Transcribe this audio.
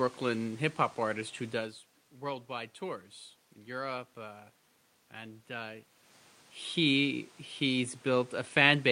Brooklyn hip hop artist who does worldwide tours in Europe, uh, and uh, he he's built a fan